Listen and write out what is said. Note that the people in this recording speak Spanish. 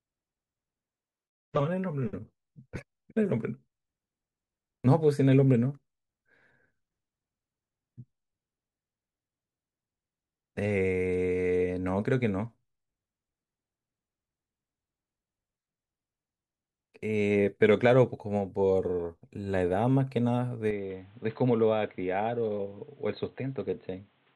No, en el hombre no. En el hombre no. No, pues en el hombre no. Eh, no, creo que no. Eh, pero claro, pues como por la edad más que nada de, de cómo lo va a criar o, o el sustento, ¿cachai?